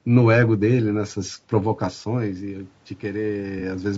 no ego dele, nessas provocações e de querer, às vezes,